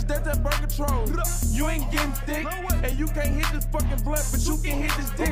that's that burger troll. You ain't getting thick, and you can't hit this fucking blunt, but you can hit this dick.